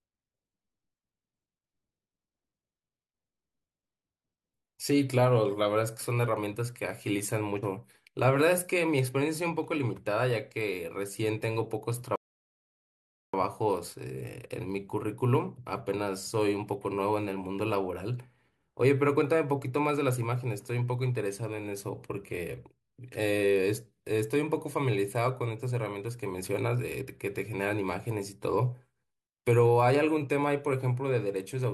Sí, claro, la verdad es que son herramientas que agilizan mucho. La verdad es que mi experiencia es un poco limitada, ya que recién tengo pocos trabajos eh, en mi currículum, apenas soy un poco nuevo en el mundo laboral. Oye, pero cuéntame un poquito más de las imágenes, estoy un poco interesado en eso porque eh, es- estoy un poco familiarizado con estas herramientas que mencionas, de, que te generan imágenes y todo. Pero ¿hay algún tema ahí, por ejemplo, de derechos de